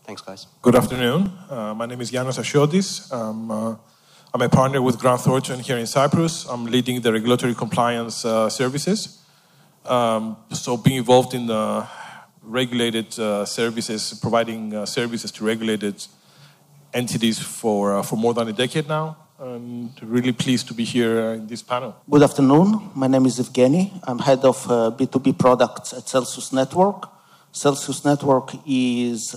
Thanks, guys. Good afternoon. my name is Yanis Ashiotis. I'm, um, I'm, a partner with Grant Thornton here in Cyprus. I'm leading the regulatory compliance services. Um, so being involved in regulated uh, services, providing uh, services to regulated entities for, uh, for more than a decade now. And really pleased to be here uh, in this panel. Good afternoon. My name is Evgeny. I'm head of B2B uh, products at Celsius Network. Celsius Network is